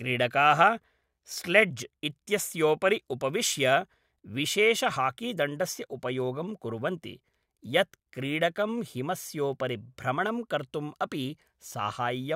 क्रीडकाः स्लेड्ज् इत्यस्योपरि उपविश्य विशेषहाकीदण्डस्य उपयोगं कुर्वन्ति, यत् क्रीडकं हिमस्योपरि भ्रमणं कर्तुम् अपि साहाय्यं